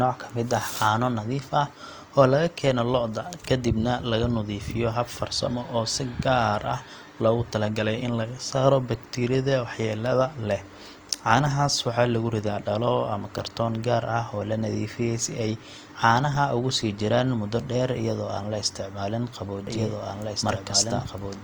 nooc ka mid ah caano nadiif ah oo laga keeno lo’da, kadibna lagu nadiifiyo hab farsamo ah oo si gaar ah loogu tala galay in laga saaro bakteeriyada waxyeelada leh. Caanahaas waxaa lagu ridaa dhalo ama kartoon gaar ah oo la nadiifiyey si ay caanaha ugu sii jiraan muddo dheer iyadoo aan la isticmaalin qaboojiye mar kasta.